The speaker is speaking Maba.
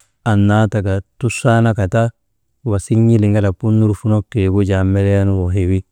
annaa taka tusaanakata, wasik n̰iliŋalak wundurfunok tiigu jaa meleenu waywi.